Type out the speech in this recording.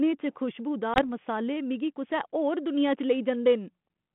च खुशबूदार मसाले मिगी कुसै होर दुनिया च लेई जंदे न।